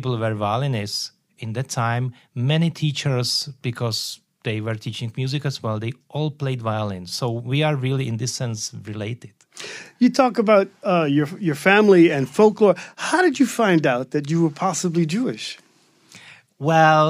were violinists in that time. Many teachers, because they were teaching music as well, they all played violin. So we are really, in this sense, related. You talk about uh, your your family and folklore. How did you find out that you were possibly Jewish? Well,